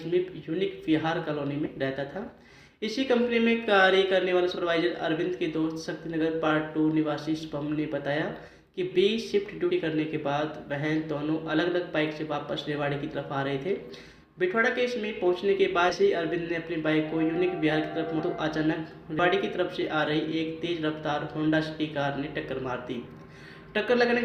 समीप यूनिक विहार कॉलोनी रहता था इसी कंपनी में कार्य करने वाले सुपरवाइजर अरविंद के दोस्त शक्तिनगर पार्ट टू निवासी शुभम ने बताया कि बी शिफ्ट ड्यूटी करने के बाद वह दोनों अलग अलग बाइक से वापस रेवाड़ी की तरफ आ रहे थे बिठवाड़ा के इसमें पहुंचने के बाद जैसे ही अरविंद ने अपनी बाइक को यूनिक बिहार की तरफ मोड़ा तो अचानक रेवाड़ी की तरफ से आ रही एक तेज़ रफ्तार होंडा सिटी कार ने टक्कर मार दी टक्कर लगने